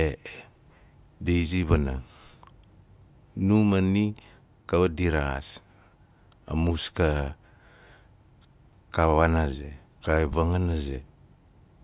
di izi wana. Nu man ni kawit di rexaas. a mus ka, ka waan aze ka i vangan aze.